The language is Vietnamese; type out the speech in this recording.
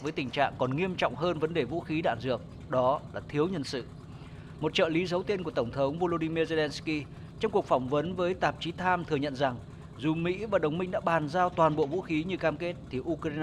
với tình trạng còn nghiêm trọng hơn vấn đề vũ khí đạn dược, đó là thiếu nhân sự. Một trợ lý giấu tên của Tổng thống Volodymyr Zelensky trong cuộc phỏng vấn với tạp chí Time thừa nhận rằng dù Mỹ và đồng minh đã bàn giao toàn bộ vũ khí như cam kết thì Ukraine